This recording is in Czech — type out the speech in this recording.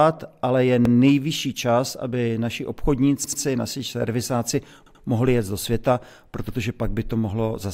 ale je nejvyšší čas, aby naši obchodníci, naši servisáci mohli jet do světa, protože pak by to mohlo